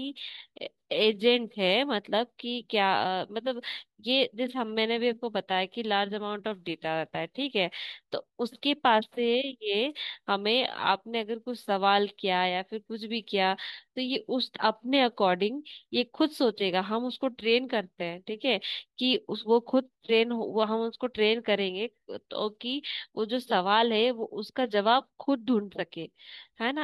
agent है मतलब कि क्या अ, मतलब ये जैसे हम मैंने भी आपको बताया कि लार्ज अमाउंट ऑफ डेटा रहता है ठीक है तो उसके पास से ये हमें आपने अगर कुछ सवाल किया या फिर कुछ भी किया तो ये उस अपने अकॉर्डिंग ये खुद सोचेगा हम उसको ट्रेन करते हैं ठीक है कि उस वो खुद ट्रेन हो वो हम उसको ट्रेन करेंगे तो कि वो जो सवाल है वो उसका जवाब खुद ढूंढ सके है ना